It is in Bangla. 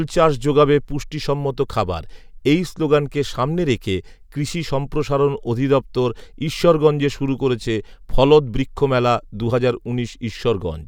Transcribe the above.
চাষ যোগাবে পুষ্টি সম্মত খাবার" এই স্লোগানকে সামনে রেখে কৃষি সম্প্রসারণ অধিদপ্তর ঈশ্বরগঞ্জে শুরু করেছে ‘ফলদ বৃক্ষ মেলা দুহাজার উনিশ ঈশ্বরগঞ্জ’